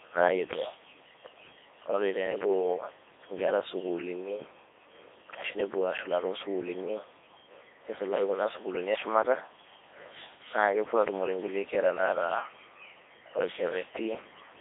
naetuo ore tenepuo inkera sukulini ashu nepuo ashula tosukulini nisulaki kuna sukuluni eshumata naa kepuo atumore inkulie kera naata orkerreti